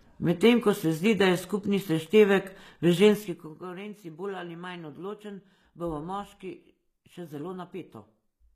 Medtem ko se zdi, da je skupni seštevek v ženski konkurenci bolj ali manj odločen, bo v moški še zelo napeto.